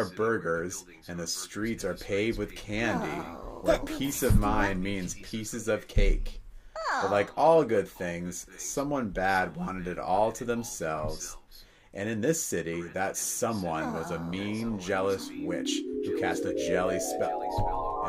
are burgers and the streets are paved with candy, oh. where peace of mind means pieces of cake. But like oh. all good things, someone bad wanted it all to themselves. And in this city, that someone was a mean, jealous witch who cast a jelly spell.